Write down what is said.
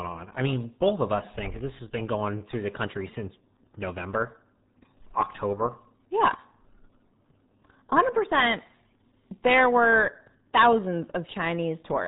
on? I mean, both of us think this has been going through the country since November, October. Yeah, hundred percent. There were thousands of Chinese tourists